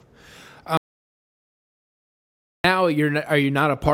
now you're are you not a part